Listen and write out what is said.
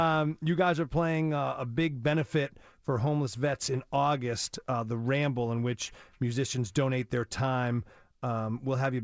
um, you guys are playing uh, a big benefit for homeless vets in August, uh, the Ramble, in which musicians donate their time. Um, we'll have you